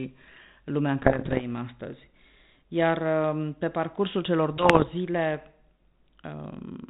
lumea în care trăim astăzi. Iar pe parcursul celor două zile